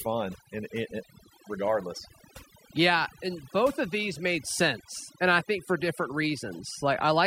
fun and regardless. Yeah, and both of these made sense, and I think for different reasons. Like I like